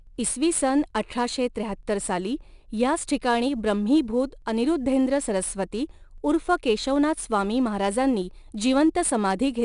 इसवी सन अठराशे त्र्याहत्तर साली ह्याच ठिकाणी ब्रह्मीभूत अनिऋद्धेंद्र सरस्वती उर्फ केशवनाथ स्वामी महाराजांनी जिवंत समाधी